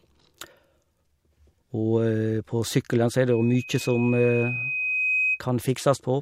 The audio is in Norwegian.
Og på sykkelen så er det jo mye som kan fikses på.